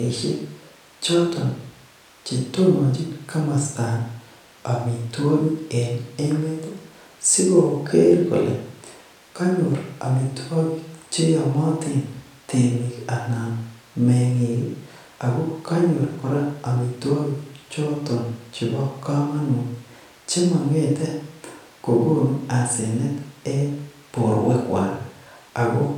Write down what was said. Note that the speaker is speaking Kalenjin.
choton chetononchi komostab amitwogik en emeti sikoker kole kanyor amitwogik cheomotin temik anan mengiki ako kanyor kora amitwogik choton chebo komonut chemongete kokonu asenet en borwekwaki ako